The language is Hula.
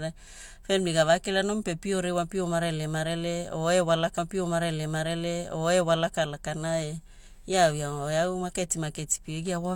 Family gavakilarana omi pio ririwa ne pio marelemarele o ewa lakalaka na iaoiao eau maketi maketi pie gia aoa